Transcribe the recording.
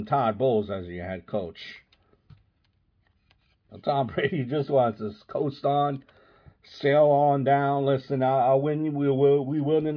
Todd Bowles as your head coach. Now, Tom Brady just wants his coast on, sail on down. Listen, I'll, I'll win. We will. We win